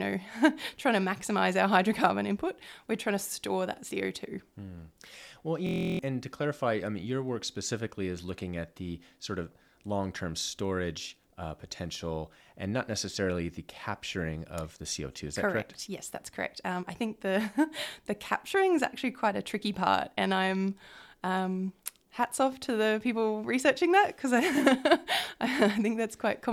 know, trying to maximize our hydrocarbon input, we're trying to store that CO2. Mm. Well, yeah. and to clarify, I mean, your work specifically is looking at the sort of long term storage. Uh, potential and not necessarily the capturing of the CO2. Is that correct? correct? Yes, that's correct. Um, I think the the capturing is actually quite a tricky part, and I'm um, hats off to the people researching that because I, I, think that's quite